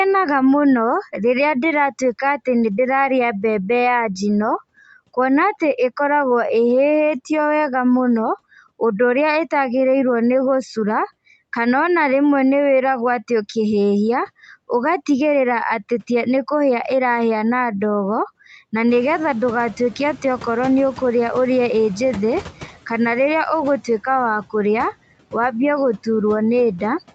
nĩngenaga mũno, rĩrĩa ndĩratuĩka atĩ nĩndĩrarĩa mbembe ya njino, kuona atĩ ĩkoragwo ĩhĩhĩtio wega mũno, ũndũ ũrĩa itagĩrĩirwo nĩ gũcura, kana ona rĩmwe nĩwĩragwo atĩ ũkĩhĩhia, ũgatigĩrĩra atĩ nĩkũhĩa ĩrahĩa na ndogo, na nĩgetha ndũgatuĩke atĩ okorwo nĩũkũrĩa ũrĩe ĩ njĩthĩ, kana rĩrĩa ũgũtuĩka wa kũrĩa, wambie gũturwo nĩ nda,